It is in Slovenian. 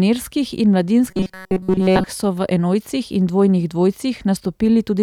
pionirskih in mladinskih kategorijah so v enojcih in dvojnih dvojcih nastopili tudi